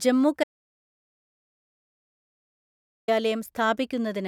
ജമ്മു വിദ്യാലയം സ്ഥാപിക്കുന്നതിന്